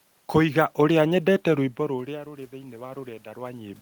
kũiga ũrĩa nyendete rwĩmbo rũrĩa rũrĩ thĩinĩ wa rurenda rwa nyimbo